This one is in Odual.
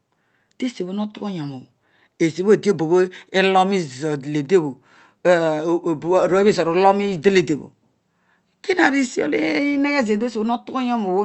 tesiobho hotughuyor obho esiobho eedio obobho mboni zezor dele debho ah obobho ezoor urolorod delede bho kina risiolo iheghe zeedi tosiobho wotughu toorhki